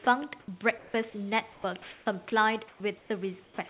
defunct Breakfast Network complied with the request